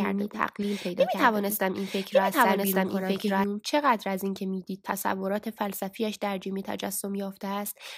هیومی تقلیل پیدا کرده بود نمی توانستم این فکر را از سر بیرون کنم که هیوم چقدر از اینکه میدید تصورات فلسفیش در جیمی تجسم یافته است